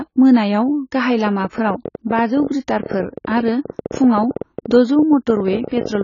मोनायाव गाहाय लामाफोराव बाजौ ग्रिटारफोर आरो फुङाव दजौ मटरवे